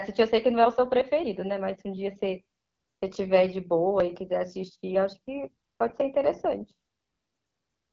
assistir, eu sei que não é o seu preferido, né? Mas se um dia você, você tiver de boa e quiser assistir, eu acho que pode ser interessante.